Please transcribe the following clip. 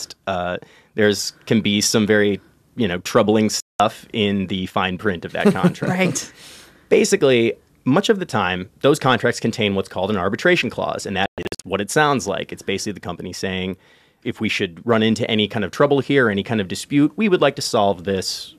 uh, there's can be some very you know troubling stuff in the fine print of that contract. right. Basically, much of the time, those contracts contain what's called an arbitration clause, and that is what it sounds like. It's basically the company saying, if we should run into any kind of trouble here, any kind of dispute, we would like to solve this